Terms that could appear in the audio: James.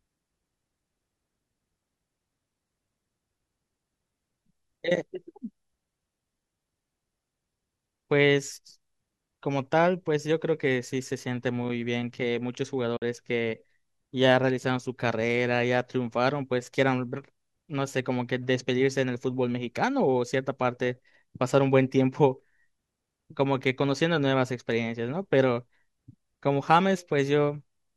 Eh, Pues como tal, pues yo creo que sí se siente muy bien que muchos jugadores que ya realizaron su carrera, ya triunfaron, pues quieran, ver, no sé, como que despedirse en el fútbol mexicano o cierta parte, pasar un buen tiempo como que conociendo nuevas experiencias, ¿no? Pero como James, pues yo